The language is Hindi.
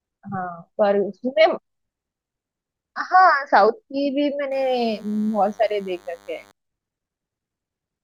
हाँ पर उसमें हाँ साउथ की भी मैंने बहुत सारे देख रखे हैं